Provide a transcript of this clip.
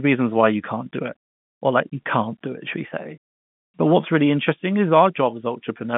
reasons why you can't do it or like you can't do it, should we say. But what's really interesting is our job as entrepreneurs